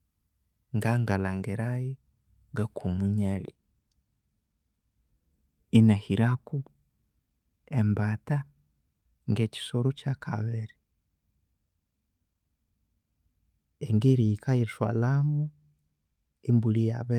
ngabya engalhangirayo ngwakwa omunyalhi, inahirako embatha nge kisoro ekyakabiri engeri yikaghitwalhwamu embulha